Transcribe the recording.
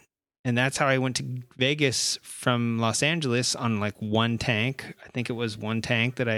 And that's how I went to Vegas from Los Angeles on like one tank. I think it was one tank that